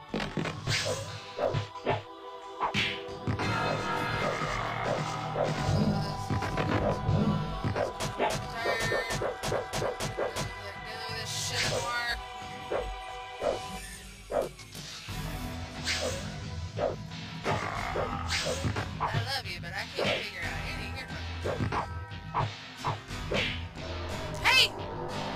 I love you, but I can't figure out anything.